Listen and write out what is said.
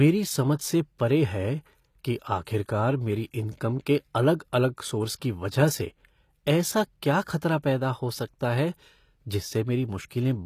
मेरी समझ से परे है कि आखिरकार मेरी इनकम के अलग अलग सोर्स की वजह से ऐसा क्या खतरा पैदा हो सकता है जिससे मेरी मुश्किलें